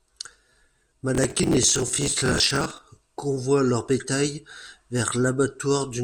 Malakhine et son fils Iacha convoient leur bétail vers l'abattoir d'une